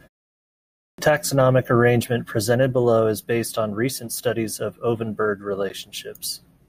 taxonomic arrangement presented below is based on recent studies of ovenbird relationships.